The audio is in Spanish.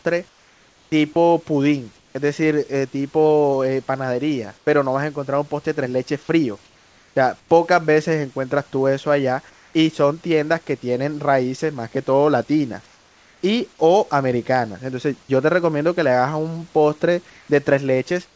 tipo pudín, es decir, eh, tipo eh, panadería, pero no vas a encontrar un postre tres leches frío. O sea, pocas veces encuentras tú eso allá y son tiendas que tienen raíces más que todo latinas y o americanas. Entonces, yo te recomiendo que le hagas un postre de tres leches